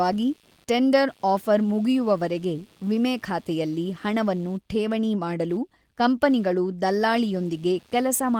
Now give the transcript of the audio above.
tender offer ಮುಗಿಯುವವರೆಗೆ ವಿಮೆ ಖಾತೆಯಲ್ಲಿ ಹಣವನ್ನು ಠೇವಣಿ ಮಾಡಲು ಕಂಪನಿಗಳು ದಲ್ಲಾಳಿಯೊಂದಿಗೆ ಕೆಲಸ